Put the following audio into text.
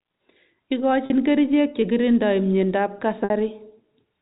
Ikochin kerixhek chekirindoi mnyendo ab kasari.